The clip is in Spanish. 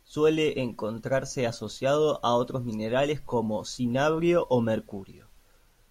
Suele encontrarse asociado a otros minerales como: cinabrio o mercurio.